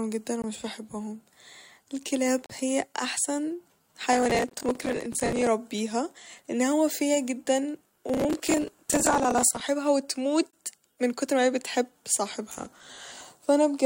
جدا ومش بحبهم ، الكلاب هي احسن حيوانات ممكن الانسان يربيها لانها وفية جدا وممكن تزعل على صاحبها وتموت من كتر ما هي بتحب صاحبها ف انا بجد